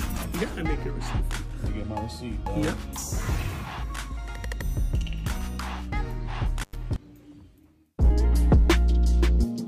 Man. Yeah, I make a receipt. Let me get my receipt. Dog. Yeah.